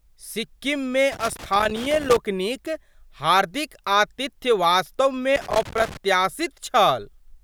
सिक्किममे स्थानीय लोकनिक हार्दिक आतिथ्य वास्तवमे अप्रत्याशित छल।